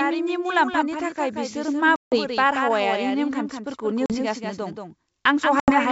दारिमिननि मुलाम्फानि थाखाय बिसोर माबोरै बारहावायारि नेमखान्थिफोरखौ नेवसिगासिनो दं, आं सहायनो